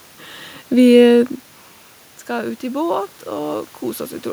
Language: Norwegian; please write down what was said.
Vi dn skal ut i båt og kose oss utrolig